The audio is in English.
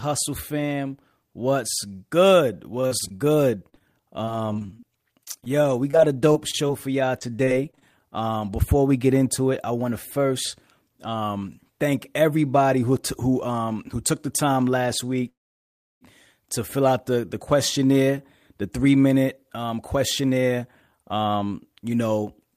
Hustle fam. What's good? What's good? Um, yo, we got a dope show for y'all today. Um, before we get into it, I want to first um, thank everybody who t- who um, who took the time last week to fill out the the questionnaire, the three minute um, questionnaire. Um, you know,